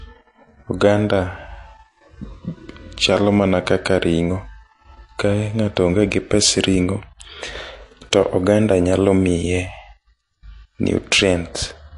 oganda chalo mana kaka ring'o. Ka ng'ato onge gi pes ring'o to oganda nyalo miye nutrients